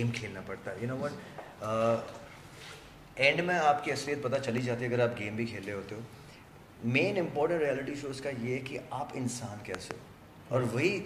game खेलना पड़ता है यू नो व्हाट एंड में आपकी असलियत पता चली जाती है अगर आप गेम भी खेल रहे होते हो मेन इम्पोर्टेंट रियलिटी शोज़ का ये है कि आप इंसान कैसे हो और वही